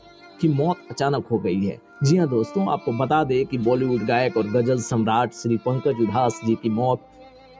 की मौत अचानक हो गई है जी हाँ दोस्तों आपको बता दें कि बॉलीवुड गायक और गजल सम्राट श्री पंकज उधास जी की मौत